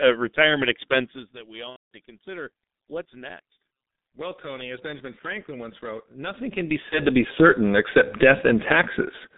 uh, retirement expenses that we all consider. What's next? Well, Tony, as Benjamin Franklin once wrote, nothing can be said to be certain except death and taxes.